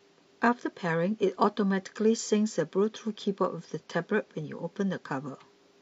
after pairing it automatically syncs the Bluetooth keyboard with the tablet when you open the cover